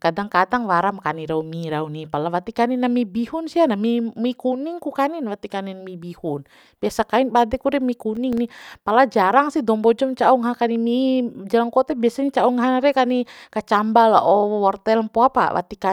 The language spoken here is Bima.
kadang kadang waram kani rau mi rau ni pala wati kani na mi bihun sia na mi mi kuning ku kanin wati kanin mi bihun biasa kain bade ku re mi kuning ni pala jarang sih doum mbojo ma cau ngaha kani mi jalangkote biasan ca'u ngahan re kani kacamba la'o wortel mpoa pa wati